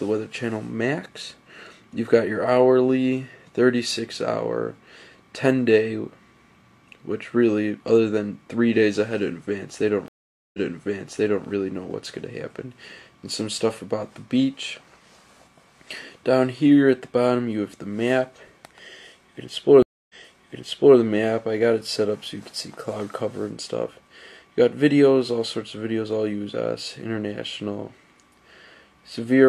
the Weather Channel Max. You've got your hourly, 36 hour, 10 day, which really, other than three days ahead in advance, they don't really know what's going to happen. And some stuff about the beach. Down here at the bottom, you have the map. You can explore the map. I got it set up so you can see cloud cover and stuff. You got videos, all sorts of videos, I'll use US, international, severe